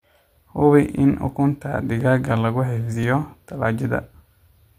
Hubi in ukunta digaaga lagu xifdiyoo talaajadda.